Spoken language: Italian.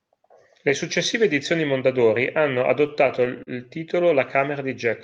Le successive edizioni Mondadori hanno adottato il titolo La camera di Jacob.